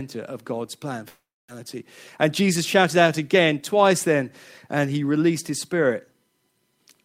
of God's plan for humanity. And Jesus shouted out again, twice then, and he released his spirit.